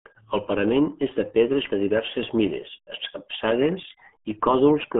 El parament és de pedres de diverses mides, escapçades, i còdols